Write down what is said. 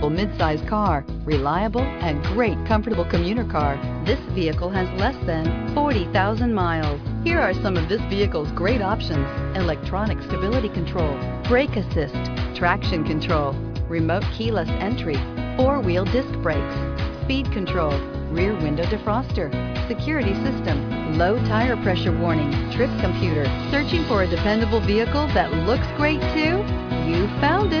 midsize car, reliable and great comfortable commuter car. This vehicle has less than 40,000 miles. Here are some of this vehicle's great options. Electronic stability control, brake assist, traction control, remote keyless entry, four-wheel disc brakes, speed control, rear window defroster, security system, low tire pressure warning, trip computer. Searching for a dependable vehicle that looks great too? You found it,